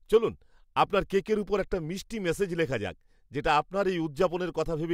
চলুন আপনার কেকের ওপর একটা মিষ্টি মেসেজ লেখা যাক, যেটা আপনার এই উদযাপনের কথা ভেবেই